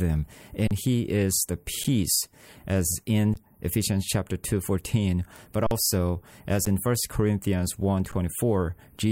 them, and he is the peace as in Ephesians chapter 2:14, but also as in 1 Corinthians 1:24,